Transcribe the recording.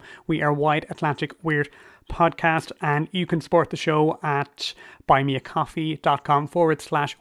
We are Wide Atlantic Weird Podcast and you can support the show at buymeacoffee.com forward slash